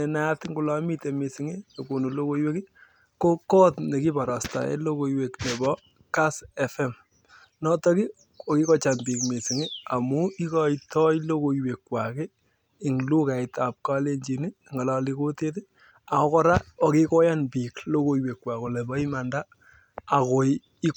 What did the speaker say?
naat missing nekonuu logoywek ii ko kass fm.notok ii okikocham biik missing ing amuu ikoytoo logoywek kwak ii eng (lugait) neboo kalenjin ii ngololii kotet ii akikoyan bik logoywek kwak kolee bo iman. akokonu